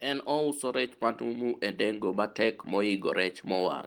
en ouso rech manugu e nengo matek mohingo rech mowang'